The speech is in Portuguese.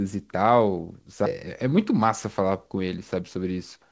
e tal, sabe? É, é, é é muito massa falar com ele, sabe, sobre isso.